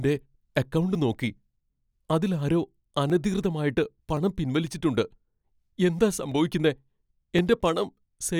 എന്റെ അക്കൗണ്ട് നോക്കി , അതിൽ ആരോ അനധികൃതമായിട്ട് പണം പിൻവലിച്ചിട്ടുണ്ട്. എന്താ സംഭവിക്കുന്നേ? എന്റെ പണം